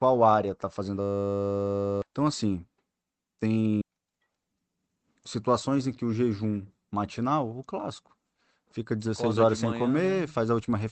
qual área está fazendo a Então, assim, tem situações em que o jejum matinal, o clássico, fica 16 horas sem manhã, comer, né? faz a última